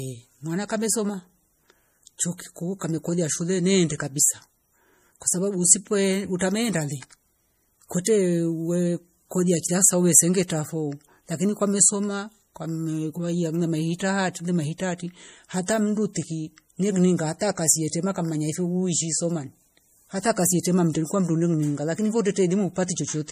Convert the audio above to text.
mwana kabe soma chuo kiku kamekuia shule neinde kabisa kwasabbu usipwe utameenda lele kwete we- wekolia kijasa uwe sengetafo lakini kwamesoma kwame kumehia umna mahita hati tuke mahitati hata mndu tiki ni mninga ngata kasie tema kamanya ifuvui shisoma hata kasietema mndilikwa mndulu ngonyonga lakini ivo tete elimu hupati chochote